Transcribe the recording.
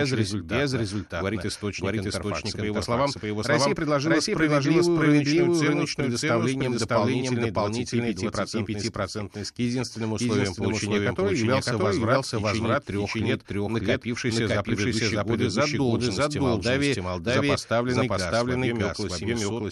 закончились безрезультатно, говорит источник Интерфакса. По его словам, Россия предложила справедливую рыночную цену с предоставлением дополнительной 25-процентной скидки, единственным условием получения которой являлся возврат в течение трех лет накопившейся за предыдущие годы задолженности Молдавии за поставленные отравленный газ в объеме около